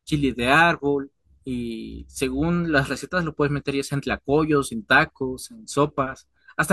chiles de árbol y según las recetas lo puedes meter ya sea en tlacoyos, en tacos, en sopas, hasta